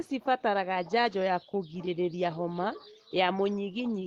cibataraga janjo ya kũgirĩrĩa homa ya mũnyiginyigi.